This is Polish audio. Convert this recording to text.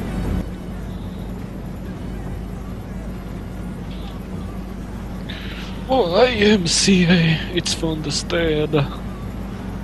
Oh, I am CA. It's from the stead.